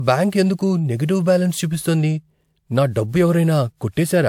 Bank ఎందుకు negative balance చూపిస్తోంది? నా డబ్బు ఎవరైనా కొట్టేసారా?